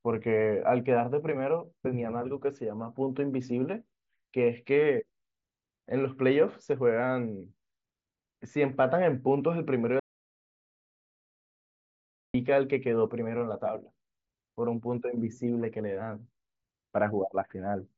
porque al quedar de primero tenían algo que se llama punto invisible, que es que en los playoffs se juegan, si empatan en puntos el primero y clasifica el que quedó primero en la tabla, por un punto invisible que le dan para jugar la final,